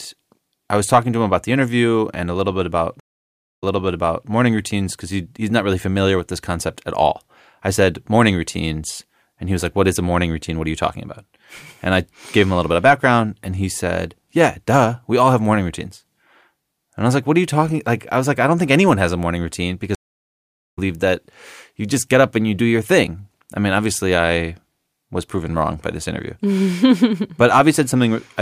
I was talking to him about the interview and a little bit about morning routines because he, he's not really familiar with this concept at all. I said, morning routines. And he was like, What is a morning routine? What are you talking about? And I gave him a little bit of background. And he said, Yeah, duh. We all have morning routines. And I was like, what are you talking? Like, I was like, I don't think anyone has a morning routine because believe that you just get up and you do your thing. I mean, obviously, I was proven wrong by this interview. but Avi said something I